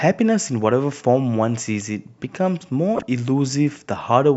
happiness in whatever form one sees it becomes more elusive the harder